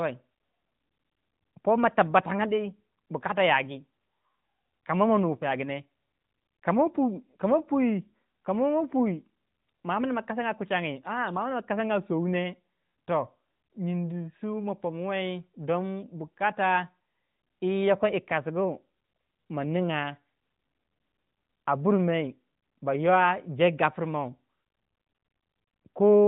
wei por ma leama nubu pu yogi. kama pwi amno kosonga kuchingia a om na kosonga sowi ne toh nyindi su ma pongu wei don bukata yoko inasugu moninga a bur mai ba yuo jeyu gopur nom koh